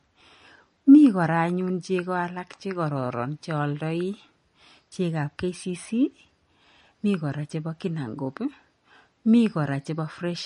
mi kora anyun cheko alak che kararan chealdai chekoab KCC mi kora chebo Kinangop mi kora chebo fresha